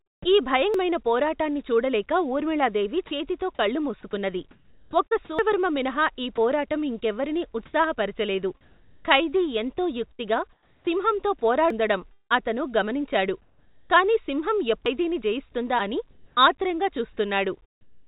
ఈ భయంకరమైన పోరాటాన్ని చూడలేక ఊర్మిళాదేవి చేతితో కళ్లు మూసుకున్నది. ఒక్క శూరవర్మ మినహా ఈ పోరాటం ఇంకెవరినీ ఉత్సాహపరచలేదు. ఖైదీ ఎంతో యుక్తిగా సింహంతో పోరాడుతుండటం అతను గమనించాడు. కాని సింహం ఎప్పుడు ఖైదీని జయిస్తుందా అని ఆత్రంగా చూస్తున్నాడు.